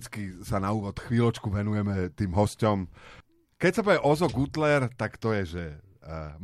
vždycky sa na úvod chvíľočku venujeme tým hosťom. Keď sa povie Ozo Gutler, tak to je, že Uh,